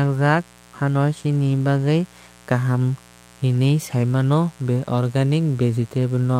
mwnajag fano chini bagwi kaham hinui sai mano organic vegetable no.